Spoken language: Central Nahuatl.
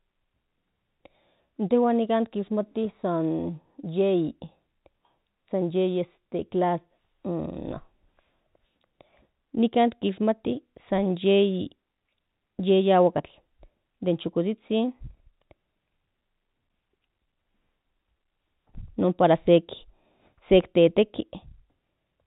jntejuan nikan kishmati san yei este clas nikan kishmati san yei aguacatl den chukozhizhin non para sek teteki